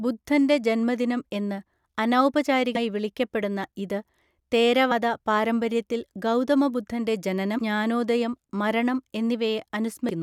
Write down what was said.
ബുദ്ധന്റെ ജന്മദിനം എന്ന് അനൗപചാരികമായി വിളിക്കപ്പെടുന്ന ഇത് തേരവാദ പാരമ്പര്യത്തിൽ ഗൗതമ ബുദ്ധന്റെ ജനനം, ജ്ഞാനോദയം, മരണം എന്നിവയെ അനുസ്മരിക്കുന്നു.